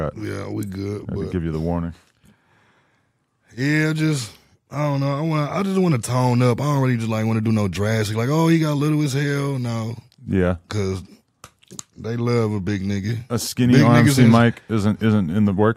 Yeah, we good. I but, give you the warning. Yeah, just I don't know. I want I just want to tone up. I don't really just like want to do no drastic. Like oh he got little as hell. No. Yeah. Cause they love a big nigga. A skinny big Mike isn't isn't in the works.